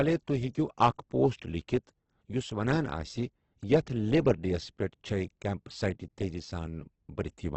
، توہہِ ہیكِیو اکھ پوسٹ لیكھِتھ یٗس ونان آسہِ ،' یتھ لیبر ڈے ہس پیٹھ چھے٘ كیمپ سایٹہٕ تیزی سان برِتھ یوان!